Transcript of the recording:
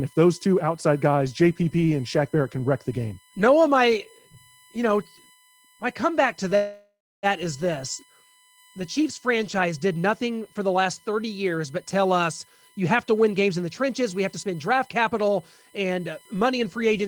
if those two outside guys, JPP and Shaq Barrett, can wreck the game. Noah, my, you know, my comeback to that is this: the Chiefs franchise did nothing for the last 30 years but tell us you have to win games in the trenches. We have to spend draft capital and uh, money and free